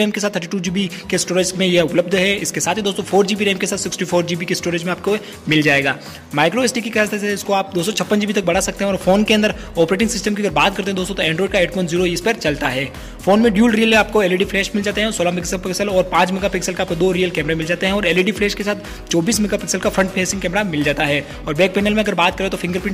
RAM के साथ thirty two GB के स्टोरेज में यह उपलब्ध है इसके साथ ही दोस्तों फोर जीबी रैम के साथ सिक्सटी फोर जीबी के स्टोरेज में आपको मिल जाएगा माइक्रो एस डी की कहते हैं इसको आप दो सौ छप्पन जीबी तक बढ़ा सकते हैं और फोन के अंदर ऑपरेटिंग सिस्टम की अगर बात करते हैं दोस्तों तो एंड्रॉइड का एट पॉइंट जीरो इस पर चलता है फोन में ड्यूल रिले आपको एलईडी फ्लैश e मिल जाते हैं सोलह मेगा पिक्सल और पांच मेगा मेगापिक्सल का आपको दो रियल कैमरे मिल जाते हैं और एलईडी फ्लैश e के साथ 24 मेगापिक्सल का फ्रंट फेसिंग कैमरा मिल जाता है और बैक पैनल में अगर बात करें तो फिंगरप्रिंट